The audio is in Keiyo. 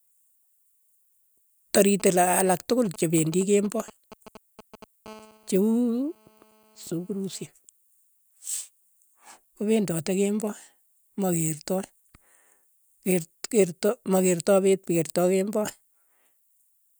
taritik alak tukul che pendii kemboi, che uu sukurushek, kopendati kemboi, makeertoi, ker- kert makertoi peet keertoi kemboi,